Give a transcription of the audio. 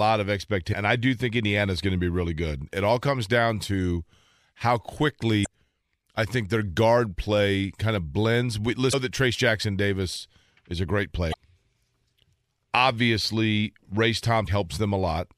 lot of expectation. And I do think Indiana is going to be really good. It all comes down to – how quickly I think their guard play kind of blends. We, listen, know that Trayce Jackson-Davis is a great player. Obviously, Race Thompson helps them a lot.